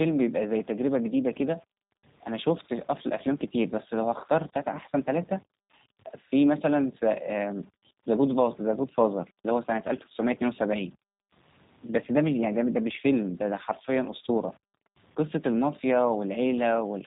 فيلم بيبقى زي تجربه جديده كده انا شفت أف- افلام كتير بس لو هختار تلاتة احسن ثلاثه في مثلا ذا جود ذا جود فازر اللي هو سنة 1972 بس ده مش يعني ده, ده مش فيلم ده, ده حرفيا أسطورة قصة المافيا والعيلة وال-